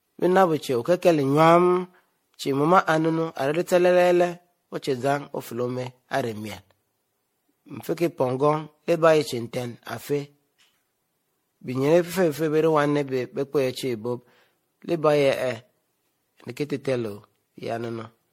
Inapbuchie kilekienu chie mu rieh chieleleh ochie zam ofieh le o'ma ari miel, ifikie pora gon ayeh chie nten afieh bie yunne biefifieh bie rie wuynunu, biepie chie opie leh bie yeh, kikieh iteteh haynunu